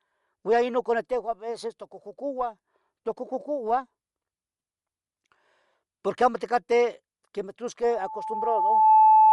uan ica inon aveces tocohcocouah. Tocohcocouah porque amo ticateh quemih ittusqueh acostumbrado